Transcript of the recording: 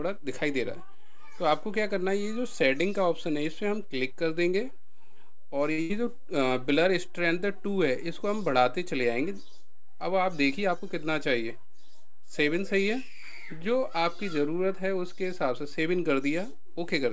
थोड़ा दिखाई दे रहा है तो आपको क्या करना है ये जो सेटिंग का ऑप्शन है इस पर हम क्लिक कर देंगे और ये जो ब्लर स्ट्रेंथ टू है इसको हम बढ़ाते चले जाएंगे अब आप देखिए आपको कितना चाहिए सेवन सही है जो आपकी ज़रूरत है उसके हिसाब से सेव इन कर दिया ओके कर